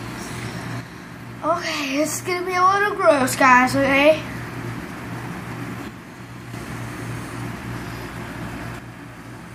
Okay, it's gonna be a little gross, guys, okay?